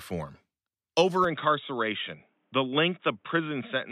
reform, over incarceration, the length of prison sentences